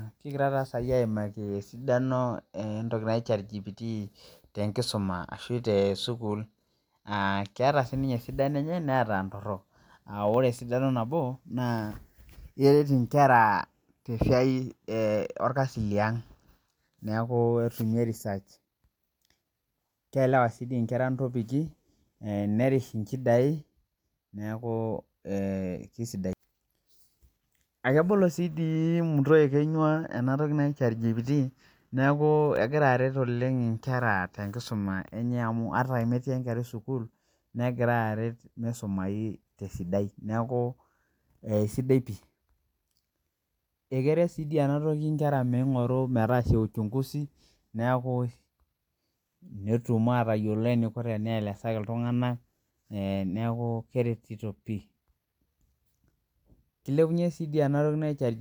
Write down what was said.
kigira sai aimaki esidano entoki anji chat got na ore esidano nabo nakwret nkwra tesaia orkasi liang kielewa nkera ntopiki nerish ntokitin na kebolo si enatoki muto ekenyua enatoki anji chatgpt neaku egira aret nkera ata metii enkerai sukul negira aret misumai neaku aisidai pii akeret si enatoki nkera netum atayiolo eniko tenielesaki ltunganak neaku keretito pii kilepunye si enatoki naji chat